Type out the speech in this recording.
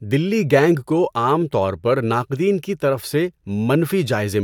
دلی gang کو عام طور پر ناقدین کی طرف سے منفی جائزے